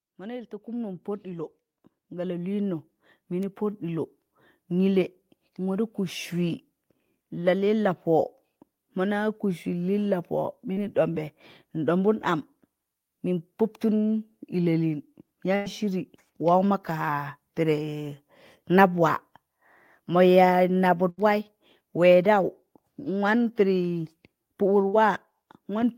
mọna ịl ta kụụmnụ npọd ɗịlọ ga lalịịnọ mịnị pọd ɗịlọ n'ịlẹ n'warẹ kụs wịl n'aị lịịn la pọ mọna kụs wịị n'lịịn la pọ mịnị ɗombẹ n'ɗọmbụn am mịn pụbtụn ị lalịịn yaan shiri waụ ma ka pịdị nabwa ma yad nabụt waị wẹẹ daụ n'wan pịdị pụbụt wa nwan